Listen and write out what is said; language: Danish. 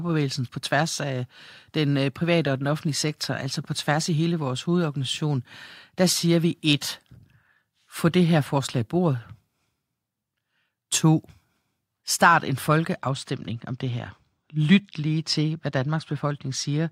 fagbevægelsen på tværs af den øh, private og den offentlige sektor, altså på tværs i hele vores hovedorganisation, der siger vi et, få det her forslag bordet. To, start en folkeafstemning om det her. Lyt lige til, hvad Danmarks befolkning siger